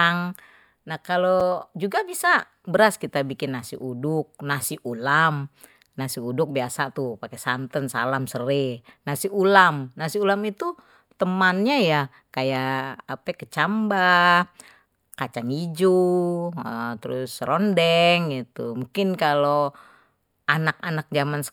nah kalau juga bisa beras kita bikin nasi uduk, nasi ulam. nasi uduk biasa tuh pakai santan salam sere nasi ulam nasi ulam itu temannya ya kayak ape kecambah kacang ijo nah. Terus serondeng itu mungkin kalau anak anak zaman